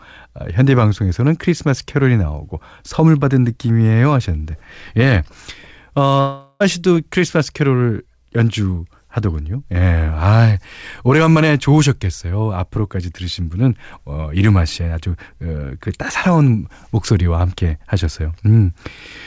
아, 현대 방송에서는 크리스마스 캐롤이 나오고 선물 받은 느낌이에요 하셨는데 예. 어, 씨도 크리스마스 캐롤을 연주 하더군요. 예, 아, 오래간만에 좋으셨겠어요. 앞으로까지 들으신 분은 어, 이름하 씨의 아주 어, 그 따사로운 목소리와 함께 하셨어요. 음,